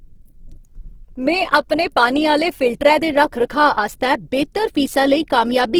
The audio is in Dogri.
में अपने पानी आह्‌ले फिल्टरै दे रक्ख रखाऽ आस्तै बेह्तर फीसा लेई कामयाबी